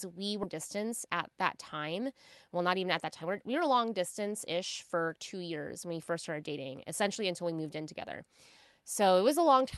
we were distance at that time. Well, not even at that time. We're, we were long distance ish for two years when we first started dating, essentially until we moved in together. So it was a long